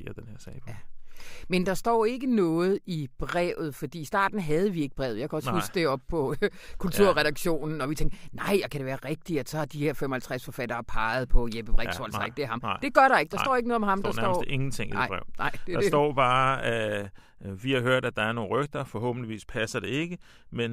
den her sag på. Ja. Men der står ikke noget i brevet, fordi i starten havde vi ikke brevet. Jeg kan også nej. huske det op på kulturredaktionen, og vi tænkte, nej, og kan det være rigtigt, at så har de her 55 forfattere peget på Jeppe Brix ja, nej, det er ham. Nej, det gør der ikke. Der nej, står ikke noget om ham. Der står, der står ingenting i det brev. Nej, det, der det. står bare, øh, øh, vi har hørt, at der er nogle rygter, forhåbentligvis passer det ikke, men